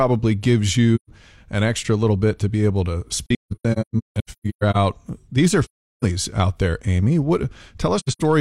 probably gives you an extra little bit to be able to speak with them and figure out these are families out there, Amy. What tell us a story